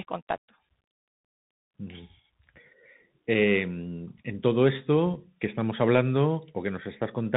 contactos. Mm. Em, en todo esto que estamos hablando o que nos estás